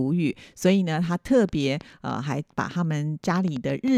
雨。所以呢，他特别呃，还把他们家里的日